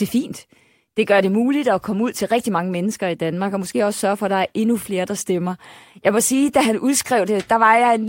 det er fint. Det gør det muligt at komme ud til rigtig mange mennesker i Danmark, og måske også sørge for, at der er endnu flere, der stemmer. Jeg må sige, da han udskrev det, der var jeg en